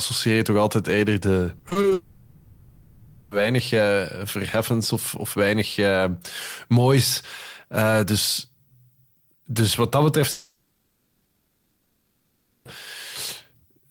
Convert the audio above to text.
associeer je toch altijd eerder de weinig eh, verheffends of, of weinig moois. dus, dus wat dat betreft is